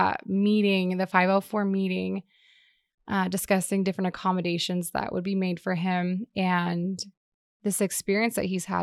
that meeting, the 504 meeting, uh, discussing different accommodations that would be made for him and this experience that he's had